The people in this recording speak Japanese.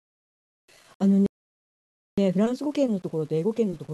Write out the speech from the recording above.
あのね、フランス語圏のところと英語圏のところ